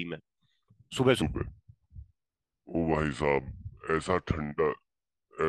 में सुबह सुबह ओ भाई साहब ऐसा ठंडा